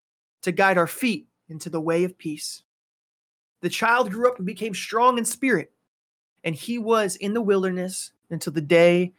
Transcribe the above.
to guide our feet into the way of peace. The child grew up and became strong in spirit, and he was in the wilderness until the day